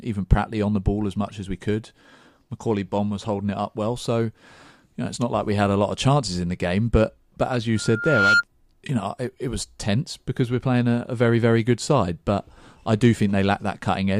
even Pratley on the ball as much as we could. Macauley Bonne was holding it up well. So, you know, it's not like we had a lot of chances in the game. But, but as you said there, I, you know, it, it was tense because we're playing a, a very, very good side. But I do think they lack that cutting